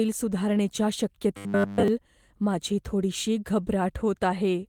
सुधारणेच्या शक्यतेबद्दल माझी थोडीशी घबराट होत आहे.